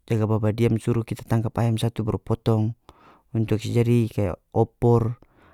jaga babadiam suru kita tangkap ayam satu baru potong untuk kas jadi kaya opor